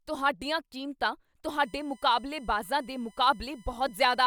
ਤੁਹਾਡੀਆਂ ਕੀਮਤਾਂ ਤੁਹਾਡੇ ਮੁਕਾਬਲੇਬਾਜ਼ਾਂ ਦੇ ਮੁਕਾਬਲੇ ਬਹੁਤ ਜ਼ਿਆਦਾ